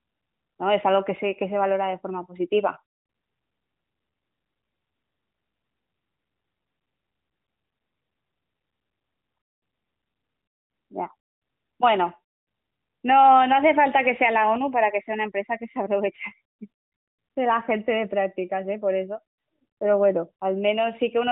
¿no? Es algo que se, que se valora de forma positiva. Ya. Bueno, no, no hace falta que sea la ONU para que sea una empresa que se aprovecha de la gente de prácticas, ¿eh? Por eso. Pero bueno, al menos sí que uno